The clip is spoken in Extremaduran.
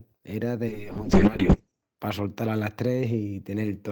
era de huncionariu pa soltal alas tres i tenel